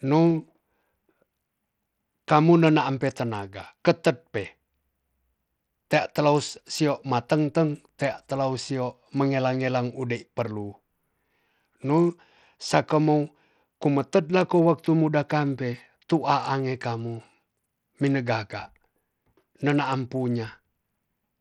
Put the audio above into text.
nu kamu nenaam pe tenaga ketet pe tea teleos sio mateng teng tea teleus sio mengela ngelang u dei perlu nu saka mou kumetet lako waktu muda kampe tua ange kamu mine gaga nenaan punya